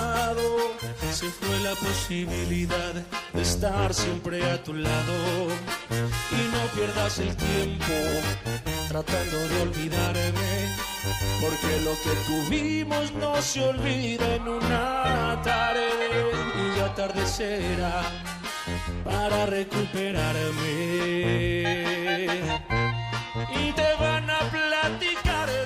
se fue la posibilidad de estar siempre a tu lado. Y no pierdas el tiempo tratando de olvidarme, porque lo que tuvimos no se olvida en una tarde y ya atardecerá para recuperarme. Y te van a platicar